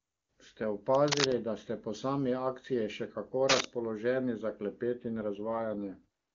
Ste opazili, da ste po sami akciji še kako razpoloženi za klepet in razvajanje?